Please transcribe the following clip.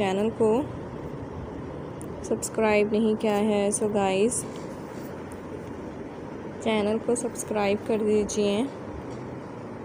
channel को subscribe नहीं किया है सो गाइस चैनल को सब्सक्राइब कर दीजिए